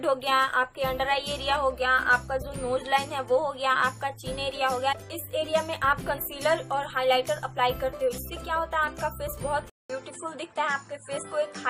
हो गया आपके अंडर आई एरिया हो गया आपका जो नोज लाइन है वो हो गया आपका चीन एरिया हो गया इस एरिया में आप कंसीलर और हाइलाइटर अप्लाई करते हो इससे क्या होता है आपका फेस बहुत ही ब्यूटीफुल दिखता है आपके फेस को एक